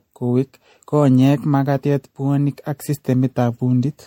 kowek, konyek, makatet, bwonik ak systemit ab kundit